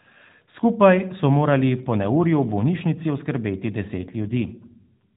Skupaj so morali po neurju v bolnišnici oskrbeti deset ljudi.